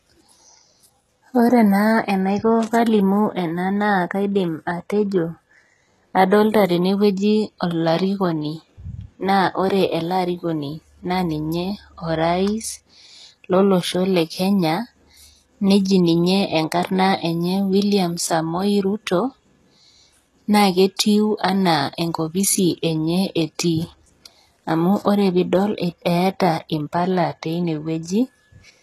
Wore naa enaiko pee alimu ena naa kaidim atejo, adolita tene wueji olarikoni, naa wore ele arikoni naa ninye orais lolosho lekenya, neji ninye enkarna enye William Samoe Ruto, naa ketiu enaa enkopisi enye etii, amu wore pee idol eeta impala enyanak teniewoji,